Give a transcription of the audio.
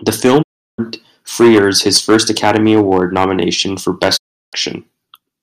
The film earned Frears his first Academy Award nomination for best direction.